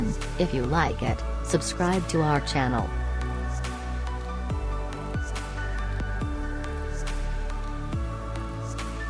If you like it, subscribe to our channel.